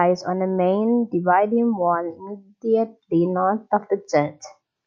lies on a main dividing wall immediately north of the church.